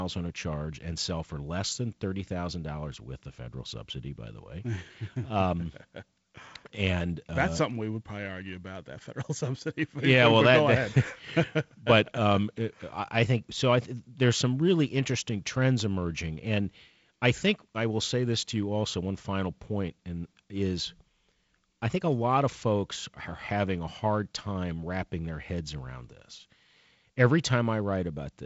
miles on a charge and sell for less than $30,000 with the federal subsidy, by the way. Um, and uh, that's something we would probably argue about that federal subsidy. yeah, well, that. that but um, I think so. I th- there's some really interesting trends emerging, and I think I will say this to you also. One final point, and is I think a lot of folks are having a hard time wrapping their heads around this. Every time I write about